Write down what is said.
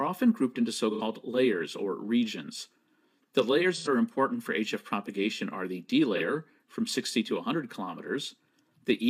often grouped into so called layers or regions. The layers are important for HF propagation are the D layer, from 60 to 100 kilometers, the E